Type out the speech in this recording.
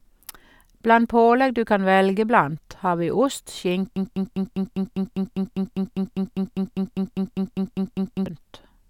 Blant pålegg du kan velge blant har vi ost, skinke, pynt.